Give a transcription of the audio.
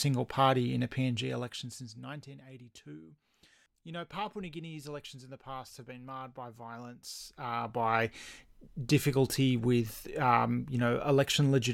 single party in a PNG election since 1982 you know, Papua New Guinea's elections in the past have been marred by violence, uh, by difficulty with, um, you know, election